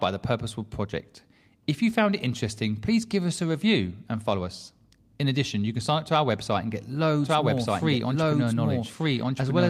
by the Purposeful Project. If you found it interesting, please give us a review and follow us. In addition, you can sign up to our website and get loads more free entrepreneur knowledge, as well as get